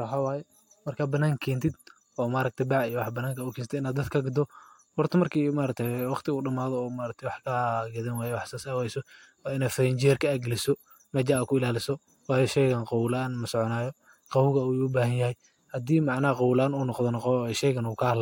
karoo haaway, markaa banan keentid oo ma arakte baac iyo wax banan ka oo kinstay inaad dadka gudoo, wadato markii u maalintee waqti u dhamaado oo maalintii wax ka gidanayo wax saad ah aysu, in farin jeerka aglisoo, mesha ku ilaaliso. Waaye sheygan qowlaan masoonaayo, qowwuga uu yuu baahanyahay. Haddii macno qowlaan u noqonoqo sheygan kaa